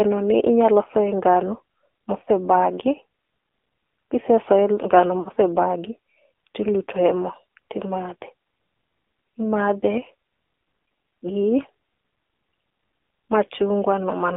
Gwenoni inyalo soyo e ngano mosebagi, ka ise soye e ngano mose bagi, to ilute e mo, to imadhe, imadhe gi machungwa no man